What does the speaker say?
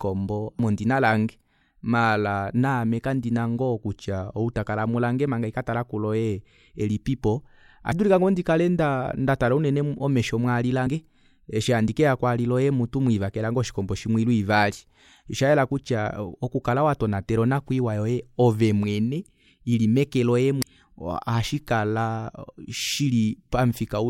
okombo ame ondina lange maala naame kandina ngoo kutya outakala mulange manga haikatala kuloye elipipo ashidulike ngoo ndikale ndaa ndatala unene omesho mwaali lange eshi handi keya kuloye mutu mwelivakela ngoo oshikombo shimwe ile ivali oshayela kutya okukala watonatela onakwiiwa yoye ovemwene ili meke loye ohashikala shili pamufika